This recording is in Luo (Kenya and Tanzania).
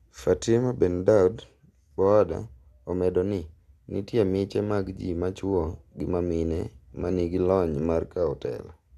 Fatima Bendaud -Boada omedo ni. nitie miche mag ji machuo gi mamine ma nigi lony mar kao telo.